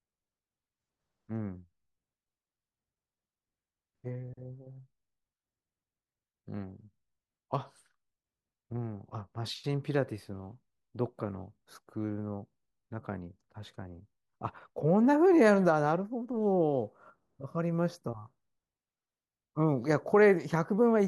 うん。へえうん。あ、うん。あ、マシンピラティスのどっかのスクールの中に、確かに。あ、こんな風にやるんだ。なるほど。わかりました。うん。いや、これ、百聞は一